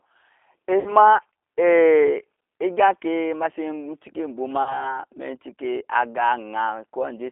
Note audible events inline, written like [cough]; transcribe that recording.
ema [hesitation] egya oŋke ema si cike bwoma eme ciki aga aŋa ko anje